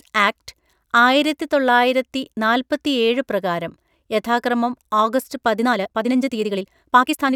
act ആയിരത്തിതൊള്ളായിരത്തിനാല്‍പ്പത്തിഏഴ് പ്രകാരം യഥാക്രമം ഓഗസ്റ്റ് പതിനാലു, പതിനഞ്ചു തീയതികളിൽ പാക്കിസ്ഥാനിലേക്കും